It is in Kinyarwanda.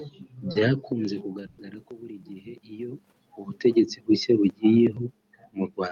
Byakunze kugaragara ko buri gihe iyo ubutegetsi bushya bugiyeho mu Rwanda